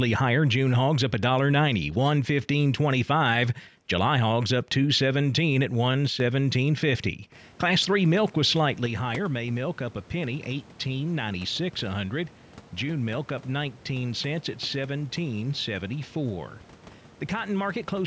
higher. June hogs up $1.90, ninety, one fifteen twenty-five. July hogs up 217 at 117.50. Class 3 milk was slightly higher. May milk up a penny, 18.96 a hundred. June milk up 19 cents at 17.74. The cotton market closed